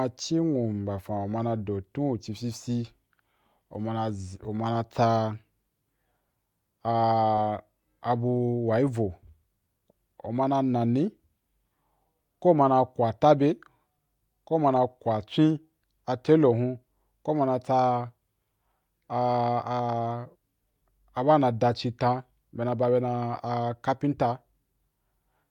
ci nwu mbafan u mana do tun u ci fyifyi u mana tsa a abu wa ì vo, u mana nani, ko u mana kwa tabea, ko umana kwa twen a tailor hun ko u mana tsa a a, a ba na da chintan be na ba bya dan a capenter